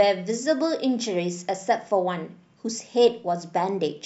bear visible injuries except for one whose head was bandaged